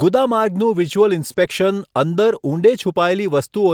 ગુદામાર્ગનું visual inspection અંદર ઊંડે છુપાયેલી વસ્તુઓને